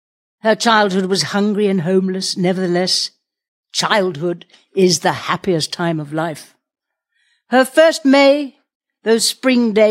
Her childhood was hungry and homeless. Nevertheless, childhood is the happiest time of life. Her first May, those spring